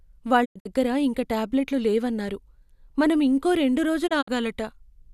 వాళ్ళ దగ్గర ఇంక టాబ్లెట్లు లేవన్నారు. మనం ఇంకో రెండు రోజులు ఆగాలట.